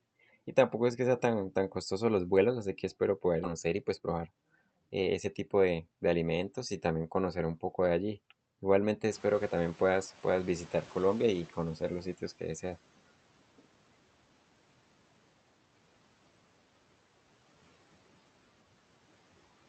y tampoco es que sea tan, tan costoso los vuelos, así que espero poder conocer y pues probar eh, ese tipo de, de alimentos y también conocer un poco de allí. Igualmente espero que también puedas, puedas visitar Colombia y conocer los sitios que deseas.